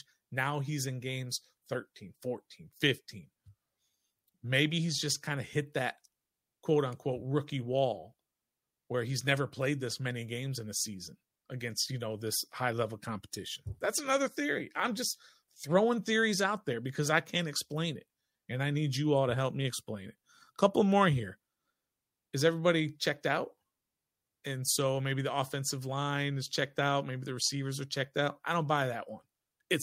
Now he's in games 13, 14, 15. Maybe he's just kind of hit that quote unquote rookie wall where he's never played this many games in a season against, you know, this high level competition. That's another theory. I'm just throwing theories out there because I can't explain it. And I need you all to help me explain it. A couple more here. Is everybody checked out? And so maybe the offensive line is checked out. Maybe the receivers are checked out. I don't buy that one. It's